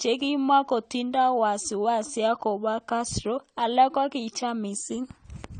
chekimukotindo wasisi ak kobo Castro, alak kokicham mising.